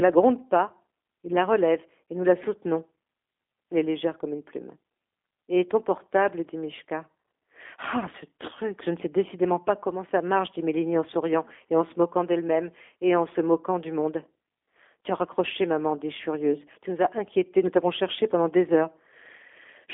la gronde pas, il la relève, et nous la soutenons. Elle est légère comme une plume. Et ton portable, dit Mishka. Ah, ce truc, je ne sais décidément pas comment ça marche, dit Mélanie en souriant et en se moquant d'elle-même et en se moquant du monde. Tu as raccroché, maman, dis-je furieuse. Tu nous as inquiétés, nous t'avons cherché pendant des heures.